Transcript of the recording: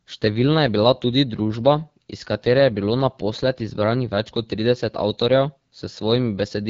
Številna je bila tudi družba, iz katere je bilo naposled izbranih več kot trideset avtorjev s svojimi